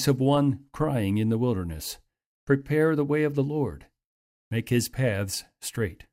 of one crying in the wilderness, Prepare the way of the Lord, make his paths straight.